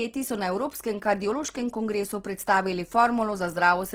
leti so na evropskem kardiološkem kongresu predstavili formulo za zdravo